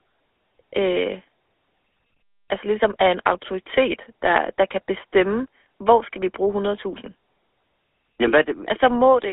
øh, altså ligesom er en autoritet, der, der kan bestemme, hvor skal vi bruge 100.000? Jamen hvad det? Altså må det,